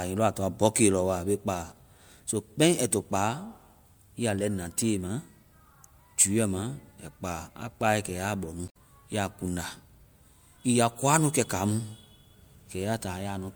Hiŋi lɔ a bɛ bɔke, lɔ wa, a be kpa. Kɛ pɛŋ ai to kpa, ii ya lɛŋna teema juɛma, ai kpa. A kpae kɛ ya bɔ nu ii ya kuŋda. Ii ya kua nu kɛ kamu, kɛ ya ta ya nu